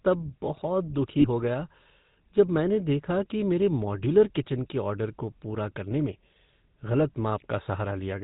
तब बहुत दुखी हो गया जब मैंने देखा कि मेरे मॉड्यूलर किचन के ऑर्डर को पूरा करने में गलत माप का सहारा लिया